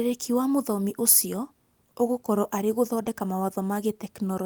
wa mũthomi ũcio ũgũkorwo arĩ gũthondeka mawatho ma gĩteknolojia